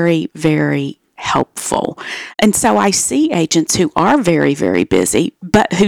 very helpful. And so I see agents who are very, very busy, but who